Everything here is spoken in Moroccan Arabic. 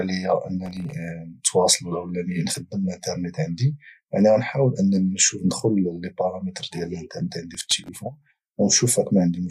علي على انني نتواصل اولا انني نخدم الانترنت عندي يعني انني غادي نحاول ندخل لي بارامتر عندي في التليفون نشوفك ما عندي